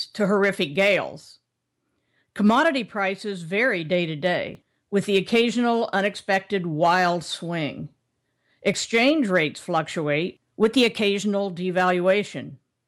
to horrific gales. Commodity prices vary day to day, with the occasional unexpected wild swing. Exchange rates fluctuate with the occasional devaluation.